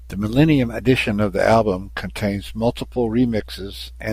The millennium edition of the album contains multiple remixes and